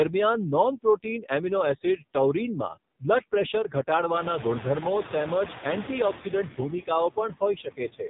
દરમિયાન nonprotein amino acid ટૌરીનમાં blood pressure ઘટાડવાના ગુણધર્મો તેમજ એન્ટીઑકિસડન્ટ ભૂમિકાઓ પણ હોઈ શકે છે.